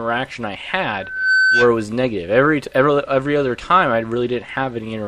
interaction I had where it was negative. Every every every other time, I really didn't have any inter-